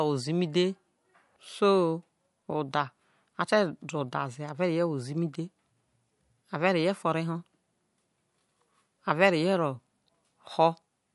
woze imidhe so a te de otha ze a ve reho weze imidhe ave rehie foro eho a ve reho ho